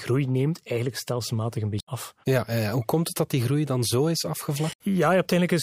groei neemt eigenlijk stelselmatig een beetje af. Ja, eh, hoe komt het dat die groei dan zo is afgevlakt? Ja, je hebt eigenlijk een